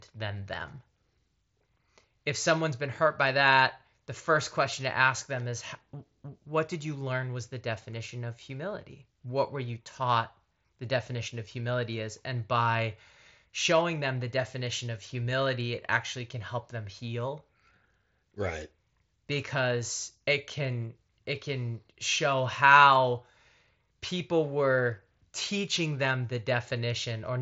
than them. If someone's been hurt by that, the first question to ask them is what did you learn was the definition of humility? What were you taught the definition of humility is? And by showing them the definition of humility, it actually can help them heal. Right. Because it can it can show how people were teaching them the definition or